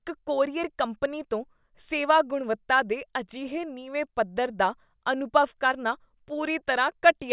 ਇੱਕ courier company ਤੋਂ ਸੇਵਾ ਗੁਣਵੱਤਾ ਦੇ ਅਜਿਹੇ ਨੀਵੇਂ ਪੱਧਰ ਦਾ ਅਨੁਭਵ ਕਰਨਾ ਪੂਰੀ ਤਰ੍ਹਾਂ ਘਟੀਆ